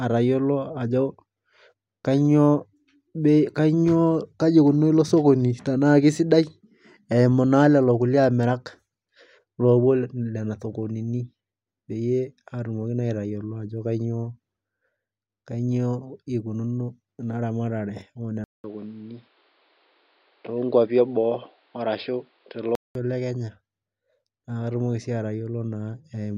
atayiolo ajo kanyio kayiekununo ilo sokoni ana kesidai eimuu naa lolo kulie amirak lopuo nena sokonini peyie atumokii naa aitayiolo ajo kanyio kanyio eikununo ena ramatare oo nana sokonini too nkuapi eboo arashu teleosho le Kenya na katumokii sii atayiolo naa eimu